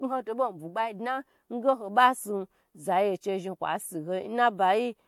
bugba dna nge hoba sin zayi che zhi kwa si ho na bayi,